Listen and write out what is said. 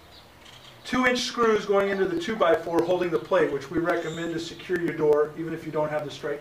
Two inch screws going into the 2x4 holding the plate, which we recommend to secure your door even if you don't have the strike